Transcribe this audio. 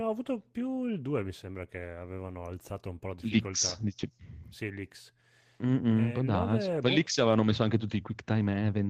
no, ho avuto più il 2 mi sembra che avevano alzato un po' la difficoltà. L'X, dici. Sì, l'X. eh, oh, no, beh, poi boh... l'X avevano messo anche tutti i quick time event,